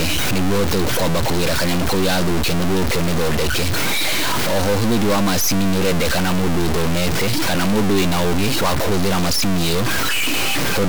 nĩgetha ũhote kwamba kũgĩra kanyamũ karĩa yathũkia, nĩgetha ũkĩ ũmĩthondeke, oho ũhũthĩri wa macini nĩ ũrendekana mũndũ ũthomete, kana mũndũ wĩna ũgĩ wa kũhũthĩra macini ĩyo, tondũ